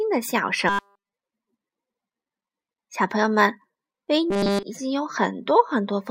的笑声。小朋友们，维尼已经有很多很多蜂